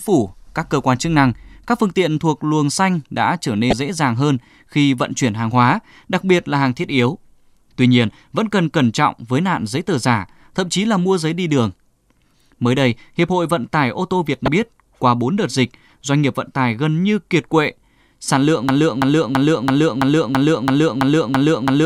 phủ, các cơ quan chức năng, các phương tiện thuộc luồng xanh đã trở nên dễ dàng hơn khi vận chuyển hàng hóa, đặc biệt là hàng thiết yếu. Tuy nhiên, vẫn cần cẩn trọng với nạn giấy tờ giả, thậm chí là mua giấy đi đường. Mới đây, Hiệp hội Vận tải ô tô Việt biết, qua 4 đợt dịch, doanh nghiệp vận tải gần như kiệt quệ – sản lượng